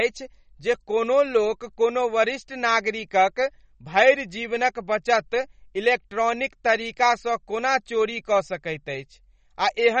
अछि जे कोनो लोक कोनो वरिष्ठ नागरिक क भरि जीवन क बचत इलेक्ट्रॉनिक तरीका सँ कोना चोरी कऽ सकैत अछि आ एहन